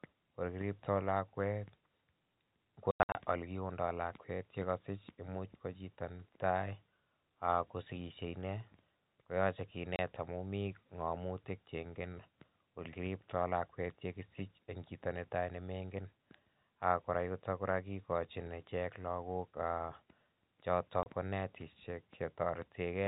ole kiriptoi lakwet kora ole kiundoi lakwet yekasuch imuuch ko chito netai kosikishei ine koyochei kinet amu mi ng'omutik cheingen ole kiriptoi lakwet yekisich eng' chito netai nemengen kora yutok kora kikochin ichek lakok chotok ko netishek chetoretegei